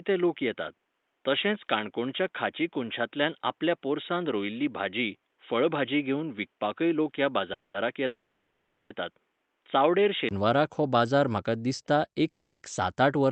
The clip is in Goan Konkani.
लोक येतात. तशेंच काणकोणच्या खाची कोनशांतल्यान आपल्या पोरसांत रोयिल्ली भाजी, फळभाजी घेवन विकपाकय लोक ह्या बाजाराक येतात. चावडेर शेनवाराक हो बाजार म्हाका दिसता एक सात आठ